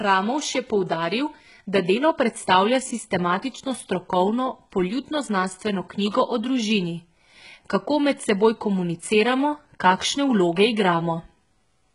Ramovš je poudaril, da delo predstavlja sistematično strokovno poljudnoznanstveno knjigo o družini: "Kako med seboj komuniciramo, kakšne vloge igramo.